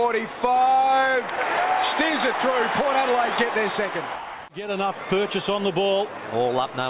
45. Steers it through. Port Adelaide get their second. Get enough purchase on the ball. All up, no